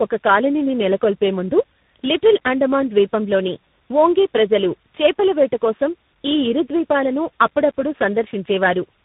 ఒక కాలనీని నెలకొలిపే ముందు, లిటిల్ అండమాన్ ద్వీపంలోని ఓంగే ప్రజలు చేపల వేట కోసం ఈ ఇరుద్వీపాలను అప్పుడప్పుడు సందర్శించేవారు.